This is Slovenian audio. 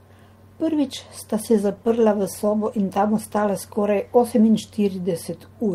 Prvič sta se zaprla v sobo in tam ostala skoraj oseminštirideset